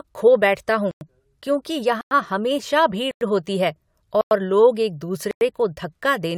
खो बैठता हूँ क्योंकि यहां हमेशा भीड़ होती है और लोग एक दूसरे को धक्का देने